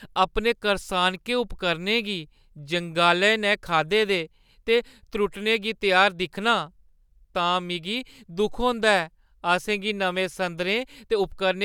अपने करसानके उपकरणें गी जंगाले नै खाद्धे दे ते त्रुट्टने गी त्यार दिक्खनां तां मिगी दुख होंदा ऐ। असें गी नमें संदरें ते उपकरणें